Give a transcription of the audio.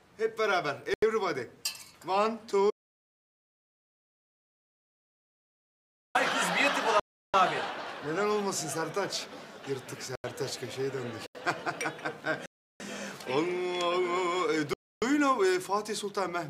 Hep beraber, everybody. One, two, Herkes is beautiful abi. Neden olmasın Sertaç? Yırttık Sertaç, köşeye döndük. Do you know Fatih Sultan